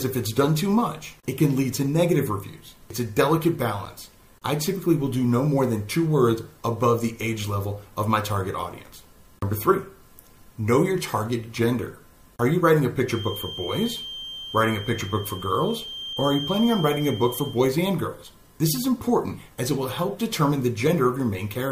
if it's done too much, it can lead to negative reviews. It's a delicate balance. I typically will do no more than two words above the age level of my target audience. Number three, know your target gender. Are you writing a picture book for boys? Writing a picture book for girls? Or are you planning on writing a book for boys and girls? This is important as it will help determine the gender of your main character.